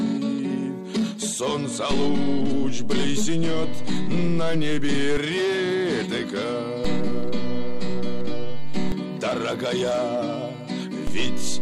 Солнце луч блеснет на небе редко дорогая, ведь